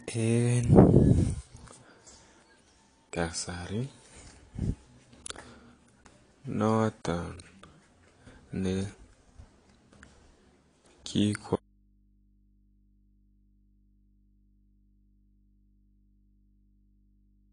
En kasari noton ne kikwo